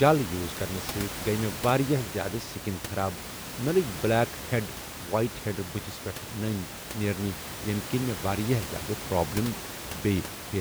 جَل use کَرنہٕ سۭتۍ گٔے مےٚ واریاہ زیادٕ سِکِن خراب مےٚ لٔگۍ بٕلیک ہٮ۪ڈٕ وایِٹ ہٮ۪ڈٕز بٔتھِس پٮ۪ٹھ نٔنۍ نیرنہِ یِم کَنۍ مےٚ واریاہ زیادٕ پرٛابلِم بیٚیہِ